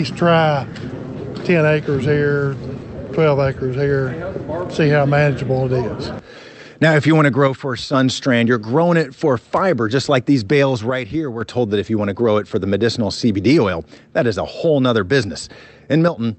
least try 10 acres here, 12 acres here, see how manageable it is. Now, if you want to grow for Sunstrand, you're growing it for fiber, just like these bales right here. We're told that if you want to grow it for the medicinal CBD oil, that is a whole nother business. In Milton,